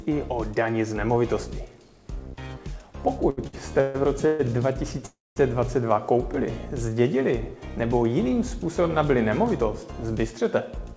i o dani z nemovitosti. Pokud jste v roce 2022 koupili, zdědili nebo jiným způsobem nabili nemovitost, zbystřete.